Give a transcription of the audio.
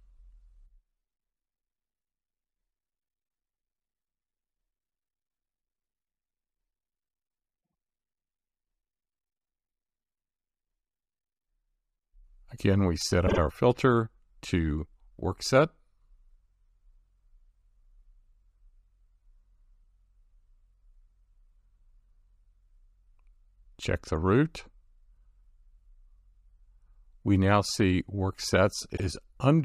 Again, we set our filter to work set. Check the root. We now see work sets is